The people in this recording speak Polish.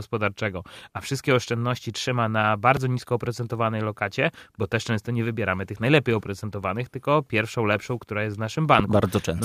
gospodarczego, a wszystkie oszczędności trzyma na bardzo nisko oprocentowanej lokacie, bo też często nie wybieramy tych najlepiej oprocentowanych, tylko pierwszą, lepszą, która jest w naszym banku. Bardzo często.